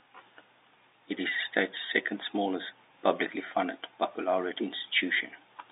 It is the state's second-smallest publicly funded baccalaureate institution.